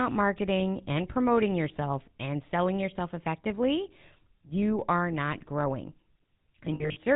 not marketing and promoting yourself and selling yourself effectively, you are not growing. And you're